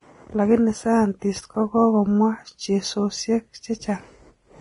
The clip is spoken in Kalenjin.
Lakini scientists kokokomwaa chesosiek chechang'